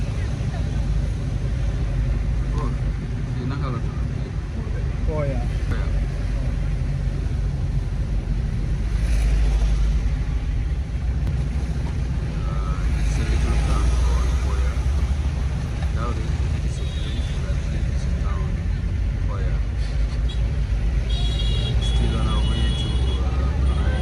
Boya. Boya.